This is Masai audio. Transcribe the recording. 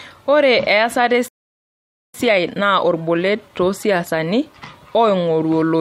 Ore easta esia naa olbolet too siasani oingoru